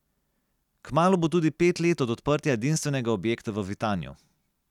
Kmalu bo tudi pet let od odprtja edinstvenega objekta v Vitanju.